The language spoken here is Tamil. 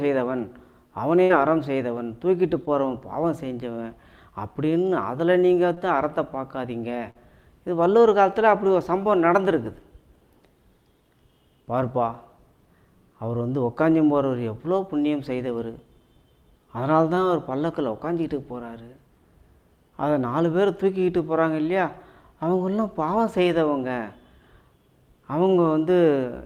செய்தவன் அவனே அறம் செய்தவன் தூக்கிட்டு போகிறவன் பாவம் செஞ்சவன் அப்படின்னு அதில் நீங்கள் தான் அறத்தை பார்க்காதீங்க இது வல்லூர் காலத்தில் அப்படி ஒரு சம்பவம் நடந்திருக்குது பார்ப்பா அவர் வந்து உக்காஞ்சம் போகிறவர் எவ்வளோ புண்ணியம் செய்தவர் அதனால தான் அவர் பல்லக்கில் உட்காந்துக்கிட்டு போகிறாரு அதை நாலு பேர் தூக்கிக்கிட்டு போகிறாங்க இல்லையா அவங்களாம் பாவம் செய்தவங்க அவங்க வந்து